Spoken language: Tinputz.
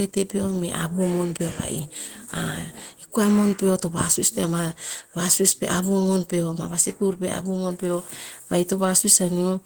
oete peo, avu mon peo va'ih. E koa mon peo to vasus no ia ama vasus pe avu mon peo, ma vasikur pe avu mon peo, va'ih to vasuis o anio